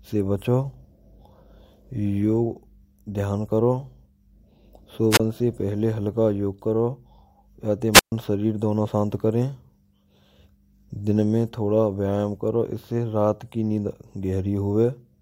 se bacho. Yog dhyan kro, sovan se pehle halka yog kro, jate aur sareer dono shaant kre. Din mai thoda vyayam kro. Isse raat ki neend gehri hove.